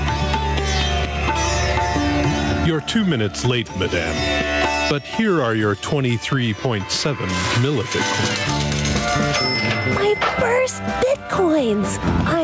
You're two minutes late, madame. But here are your 23.7 millibitcoins. My first Bitcoins! I'm